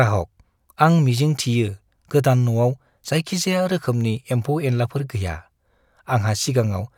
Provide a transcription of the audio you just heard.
ग्राहक: "आं मिजिं थियो गोदान न'आव जायखिजाया रोखोमनि एम्फौ-एनलाफोर गैया; आंहा सिगाङाव